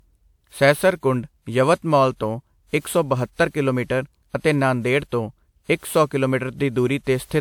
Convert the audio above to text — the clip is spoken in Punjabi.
ਸਹਸਰਕੁੰਡ ਯਵਤਮਾਲ ਤੋਂ ਇੱਕ ਸੌ ਬਹੱਤਰ ਕਿਲੋਮੀਟਰ ਅਤੇ ਨਾਂਦੇੜ ਤੋਂ ਇੱਕ ਸੌ ਕਿਲੋਮੀਟਰ ਦੀ ਦੂਰੀ 'ਤੇ ਸਥਿਤ